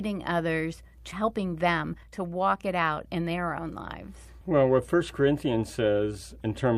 others to helping them to walk it out in their own lives. Well, what First Corinthians says in terms